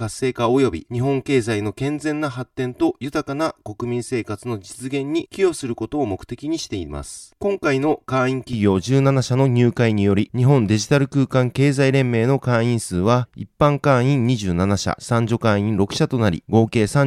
活性化及び日本経済の健全な発展と豊かな国民生活の実現に寄与することを目的にしています今回の会員企業17社の入会ににより、日本デジタル空間経済連盟の会員数は、一般会員27社、参助会員6社となり、合計